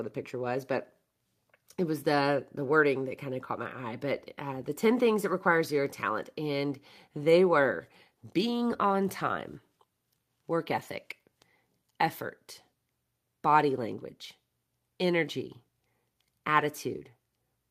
the picture was, but it was the the wording that kind of caught my eye but uh, the 10 things that require zero talent and they were being on time work ethic effort body language energy attitude